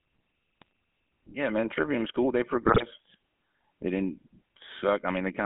yeah, man, Trivium's cool. They progressed. They didn't suck. I mean, they kind